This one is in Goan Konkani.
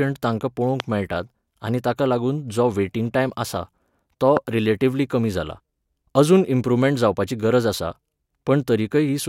तांकां पळोवंक मेळटात आनी ताका लागून जो वेटिंग टायम आसा, तो रिलेटिवली कमी जाला. अजून इंप्रुवमेण्ट जावपाची गरज आसा, पण तरीकय ही